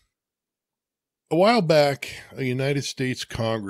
A while back, a United States congressman